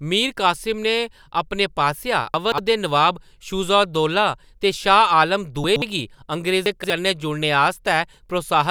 मीर कासिम ने अपनी पासेआ अवध दे नवाब शुजा-उद-दौला ते शाह आलम दुए गी अंग्रेजें कन्नै जुड़ने आस्तै प्रोत्साहत